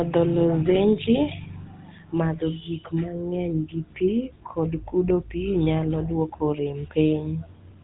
Nyotho lozenje, madho gik mang�eny gi pi, kod kudo pi nyalo dwoko rem piny.